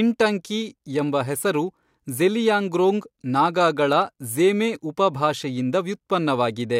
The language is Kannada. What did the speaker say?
ಇಂಟಂಕಿ, ಎಂಬ ಹೆಸರು ಜ಼ೆಲಿಯಾಂಗ್ರೋಂಗ್ ನಾಗಾಗಳ ಜ಼ೇಮೇ ಉಪಭಾಷೆಯಿಂದ ವ್ಯುತ್ಪನ್ನವಾಗಿದೆ.